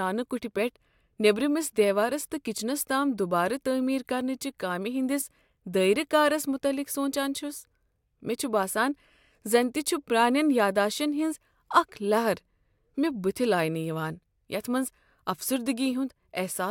سرٛانہٕ کٹھ پیٹھٕ نیٔبرمس دیوارس تہٕ کچنس تام دوبارٕ تعمیر کرنہٕ چہ کامہِ ہٕنٛدس دٲیرہ کارس متعلق سوچان چھس، مےٚ چھ باسان زن تہ چھ پرانین یاداشن ہنٛز اکھ لہر مےٚ بٕتھہ لاینہٕ یوان یتھ منٛز افسردگی ہند احساس